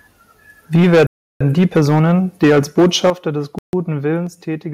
Wie werden die Personen, die als „Botschafter des guten Willens“ tätig